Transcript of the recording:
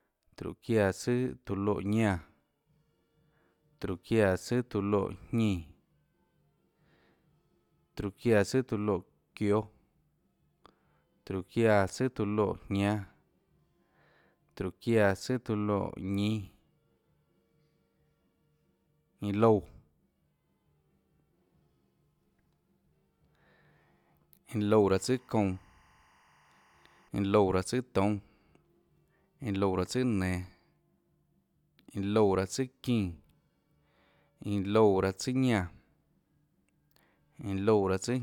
tróhå çiáã tsùâ tóå loè ñánã, tróhå çiáã tsùâ tóå loè jñínã, tróhå çiáã tsùâ tóå loè çióâ, tróhå çiáã tsùâ tóå loè jñánâ, tróhå çiáã tsùâ tóå loè ñínâ, iã loúã, iã loúã raâ tsùàkounã, iã loúã raâ tsùà toúnâ, iã loúã raâ tsùà nenå iã loúã raâ tsùà çín, iã loúã raâ tsùàñánã, iã loúã raâ